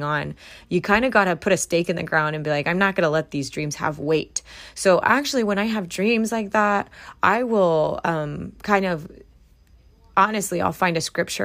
on, you kind of got to put a stake in the ground and be like, I'm not going to let these dreams have weight. So, actually, when I have dreams like that, I will um, kind of honestly, I'll find a scripture